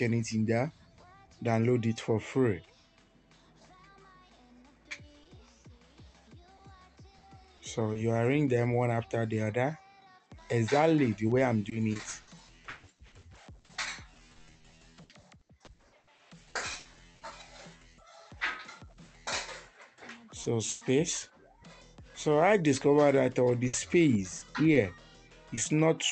anything there download it for free so you are ring them one after the other exactly the way i'm doing it So space. So I discovered that all the space here is not